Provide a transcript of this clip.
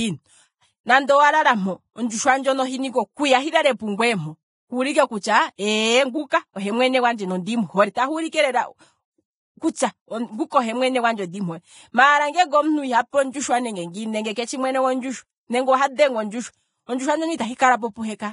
ngiini, nande owa lala mpo. ondjushwa ndjono ohina ike okuya hi lale pu ngweye mpo, huulike kutya eeye, nguka ohe mwene gwandje no ndimuhole, tahi ulike lela kutya nguka ohe mwene gwandje ondimu hole, maala ngeenge omuntu ihape okulya nenge keshi mwene gondjushwa nenge oha dhenge ondjwusha, ondjushwa ndjono itahi kalapo puhe kaa